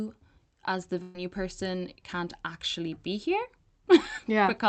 as the venue person can't actually be here yeah